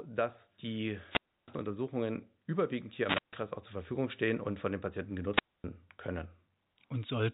dass die Untersuchungen überwiegend auch zur Verfügung stehen und von den Patienten genutzt werden können. Und sollten.